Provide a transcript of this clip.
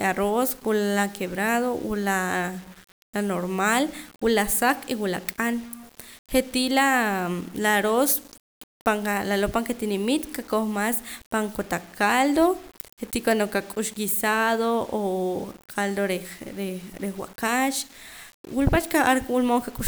aroos wula la quebrado wula la normal wula saq y wula q'an je'tii laa la aroos pan qa laloo' pan qatinimiit qakoj maas pan kotaq caldo je'tii cuando qak'ux guisado o clado reh reh waakax wulpach ja'ar wulmood